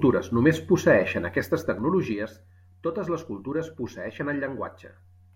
cultures només posseeixen aquestes tecnologies, totes les cultures posseeixen el llenguatge.